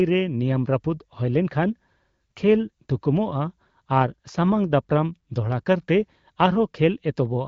ᱨᱮ ᱱᱤᱭᱚᱢ ᱨᱟᱹᱯᱩᱫ ᱦᱳᱭ ᱞᱮᱱᱠᱷᱟᱱ ᱠᱷᱮᱞ ᱛᱷᱩᱠᱩᱢᱚᱜᱼᱟ ᱟᱨ ᱥᱟᱢᱟᱝ ᱫᱟᱯᱨᱟᱢ ᱫᱚᱦᱲᱟᱠᱟᱨᱛᱮ ᱟᱨᱦᱚᱸ ᱠᱷᱮᱹᱞ ᱮᱛᱦᱚᱵᱚᱜᱼᱟ